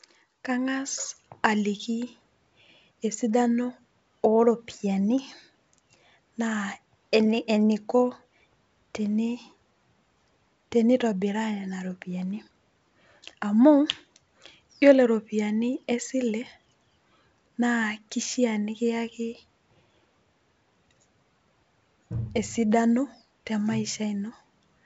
Kang'as aliki esidano oropiyiani naa eniko teni , tenitobiraa nena ropiyiani amu yiolo ropiyiani esile naa kishaa nikiyaki esidano temaisha ino